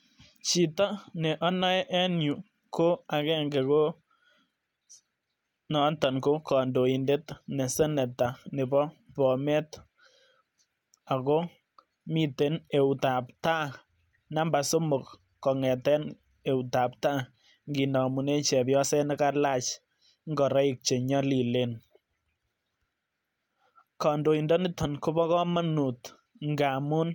Chito ne onoe en yuu ko ko angenge ko kondondet ne senetor noton nebo Bomet ako miten eut ab taa namba somok kongeten eut ab taa nginomunen chebyoset nekalach ngoroik che nyolilen. Kondoindo niton kobo komonut ngamun